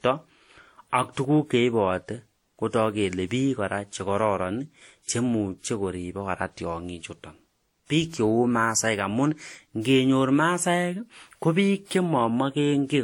ak tuguk cheibote kotogu kora kele biik chekororon chemuche koribe tyongiik chuton, biik cheuu masaek amuun ngenyoor masaek iih ko biik chemomogenki